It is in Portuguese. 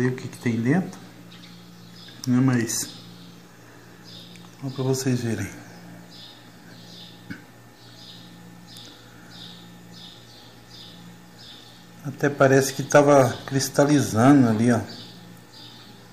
ver o que, que tem dentro. não né? mas... Só para vocês verem. Até parece que estava cristalizando ali, ó.